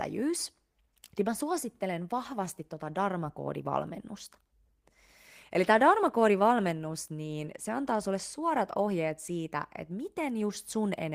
yrittäjyys, niin mä suosittelen vahvasti tota Darmakoodivalmennusta. Eli tämä Dharmakoodi-valmennus, niin se antaa sulle suorat ohjeet siitä, että miten just sun